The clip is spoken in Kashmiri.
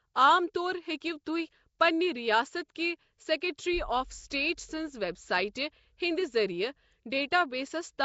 عام طور ہیٚکو تہۍ پنٛنہِ رِیاست کہِ سیكٹری آف سٹیٹ سٕنٛزِ وٮ۪ب سایٹہِ ہِنٛدِِ ذٔریعہٕ ڈیٹا بیسَس